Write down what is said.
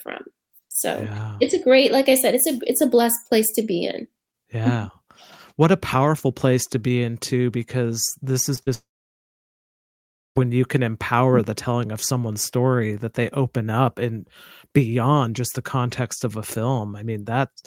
from. So yeah. it's a great, like I said, it's a it's a blessed place to be in. Yeah. What a powerful place to be in too, because this is just when you can empower the telling of someone's story that they open up and beyond just the context of a film. I mean that